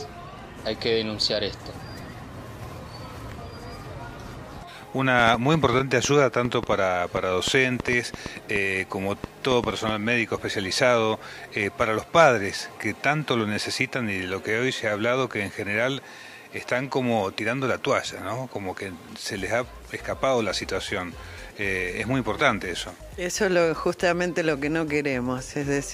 Hay que denunciar esto. Una muy importante ayuda tanto para, docentes eh, como todo personal médico especializado, eh, para los padres que tanto lo necesitan y de lo que hoy se ha hablado que en general están como tirando la toalla, ¿no? Como que se les ha escapado la situación. Eh, es muy importante eso. Eso es justamente lo que no queremos, es decir,